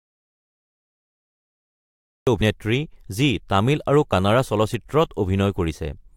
অভিনেত্ৰী যিয়ে তামিল আৰু কানাড়া চলচ্চিত্ৰত অভিনয় কৰিছে।